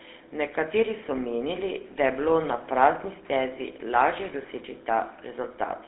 Nekateri so menili, da je bilo na prazni stezi lažje doseči ta rezultat.